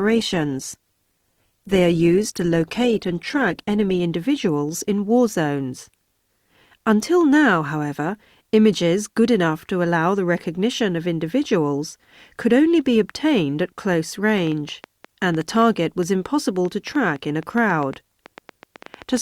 operations. They are used to locate and track enemy individuals in war zones. Until now, however, images good enough to allow the recognition of individuals could only be obtained at close range, and the target was impossible to track in a crowd. To